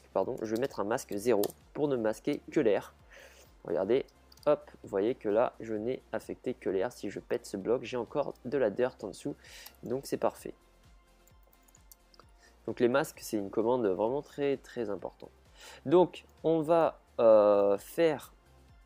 pardon. Je vais mettre un masque 0 pour ne masquer que l'air. Regardez, hop, vous voyez que là, je n'ai affecté que l'air. Si je pète ce bloc, j'ai encore de la dirt en dessous, donc c'est parfait. Donc les masques, c'est une commande vraiment très très importante. Donc, on va euh, faire...